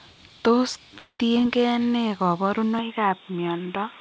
Tos tien gee nee kabarunaik ab mnyondo noton nebo